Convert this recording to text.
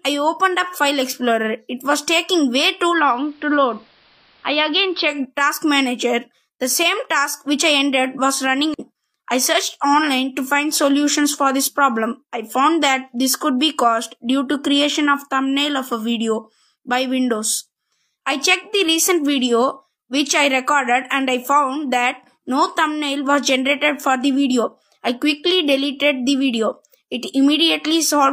I opened up File Explorer. It was taking way too long to load. I again checked Task Manager. The same task which I ended was running. I searched online to find solutions for this problem. I found that this could be caused due to creation of thumbnail of a video by Windows. I checked the recent video which I recorded and I found that no thumbnail was generated for the video. I quickly deleted the video. It immediately solved